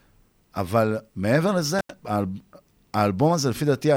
אבל מעבר לזה, האל... האלבום הזה לפי דעתי